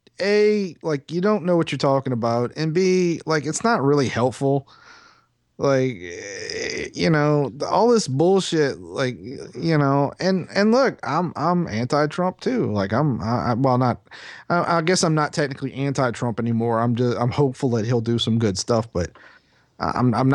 a like you don't know what you're talking about, and b like it's not really helpful like eh, you know all this bullshit like you know and and look i'm i'm anti-trump too like i'm I, well not I, I, guess i'm not technically anti-trump anymore i'm just i'm hopeful that he'll do some good stuff but i'm i'm